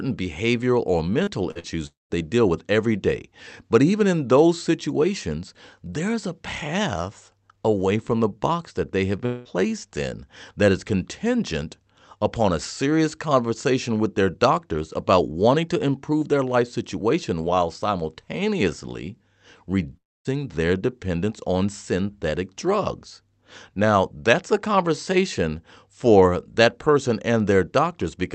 behavioral or mental issues they deal with every day. But even in those situations, there's a path away from the box that they have been placed in that is contingent upon a serious conversation with their doctors about wanting to improve their life situation while simultaneously reducing their dependence on synthetic drugs. Now, that's a conversation for that person and their doctors because